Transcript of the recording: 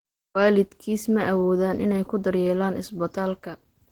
Waalidkiis ma awoodaan inay ku daryeelaan isbitaalka.